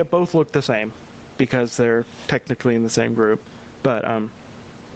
both look the same because they're technically in the same group. But um